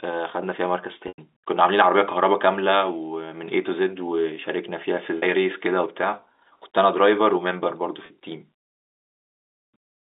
آه، خدنا فيها مركز تاني كنا عاملين عربيه كهرباء كامله ومن اي تو زد وشاركنا فيها في زي ريس كده وبتاع كنت انا درايفر وممبر برضو في التيم